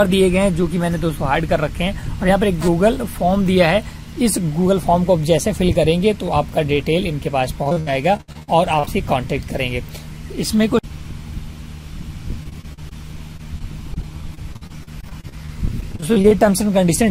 दिए गए हैं जो कि मैंने दोस्तों हाइड कर रखे हैं और यहाँ पर एक गूगल फॉर्म दिया है इस गूगल फॉर्म को आप जैसे फिल करेंगे तो आपका डिटेल इनके पास पहुंच जाएगा और आपसे कॉन्टेक्ट करेंगे इसमें कुछ दोस्तों ये टर्म्स एंड कंडीशन